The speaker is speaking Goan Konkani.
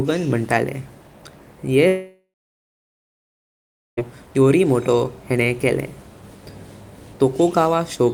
शोगुन मनतले, येह योरितोमो हें केले। तोकुगावा